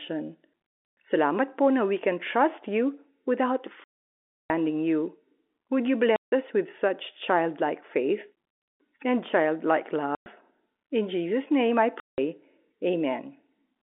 Salamat po na we can trust you without fully understanding you. Would you bless us with such childlike faith and childlike love? In Jesus' name I pray. Amen.